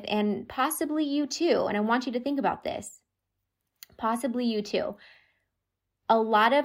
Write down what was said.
and possibly you too, and I want you to think about this, possibly you too, a lot of